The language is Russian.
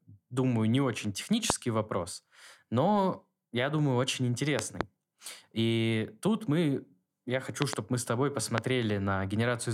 думаю, не очень технический вопрос, но, я думаю, очень интересный. И тут мы я хочу, чтобы мы с тобой посмотрели на генерацию